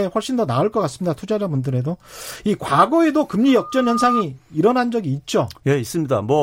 훨씬 더 나을 것 같습니다. 투자자분들에도 이 과거에도 금리 역전 현상이 일어난 적이 있죠. 예, 있습니다.